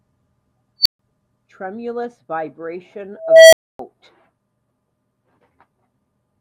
Tremulous vibration note